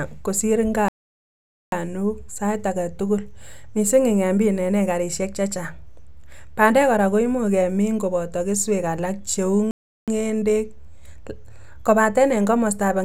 kosir nganuk sait aketugul missing ingemin en ekarisiek chechang' bandek kora koimuch kemin kopoto keswek alak cheu ng'endek kopaten en komostab